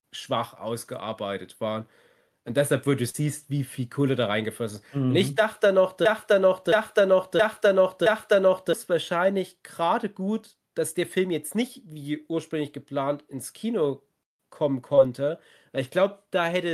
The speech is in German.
schwach ausgearbeitet waren. Und deshalb, wo du siehst, wie viel Kohle da reingeflossen ist. Mhm. Und ich dachte dann auch Plus wahrscheinlich gerade gut, dass der Film jetzt nicht wie ursprünglich geplant ins Kino kommen konnte. Ich glaube, da hätte